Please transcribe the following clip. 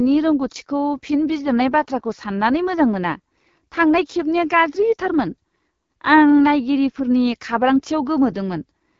रोंग'थिखौ फिन बिजिरनाय बाथ्राखौ सान्नानै मोजां मोना। थांनाय खेबनिया गाज्रिथारमोन। आं नायगिरिफोरनि खाब्रांथिआव गोमोदोंमोन,